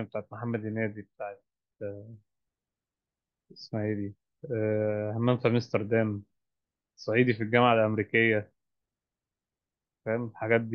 بتاعت محمد هنيدي بتاعت آه اسمها ايه دي آه همام في امستردام صعيدي في الجامعه الامريكيه فاهم الحاجات